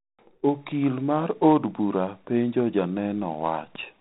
Okil mar od bura penjo janeno wach.